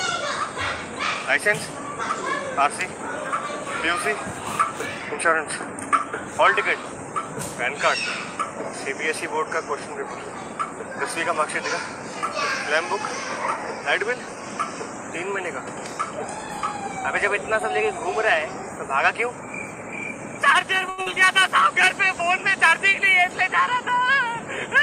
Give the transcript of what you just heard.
licence RC, PUC, insurance hall ticket PAN card CBSE board का question paper दसवीं का marksheet का lamb book light bill तीन महीने का अभी जब इतना सब लेके घूम रहा है तो भागा क्यों